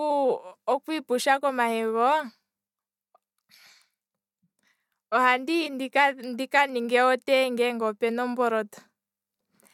okwiipusha komahego, ohandi hi ndika ninge o tea nge opena omboloto,